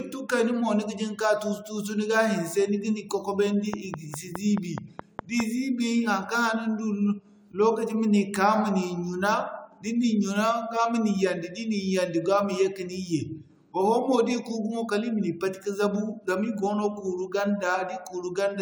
ni tun kay nin mo ni ga jin ka tuusu-tuusu ka hinse, ni ga ni kwakwabe ni di i si ziibi. Da i ziibi haŋkaŋ hane ni du lokaci ma ni ka ma ni ɲuna, da ni'ni ɲuna, ga ma ni yandi ga ma ye kani ye. Barfoyaŋ mo da i kwagu kala i ma ni pati ka zabu zama i goono kuuru ganda, da i kuuru ganda